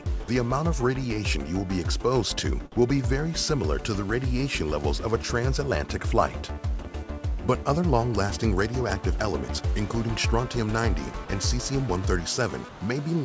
the amount of radiation you will be exposed to will be very similar to the radiation levels of a transatlantic flight but other long-lasting radioactive elements, including strontium-90 and cesium-137, may be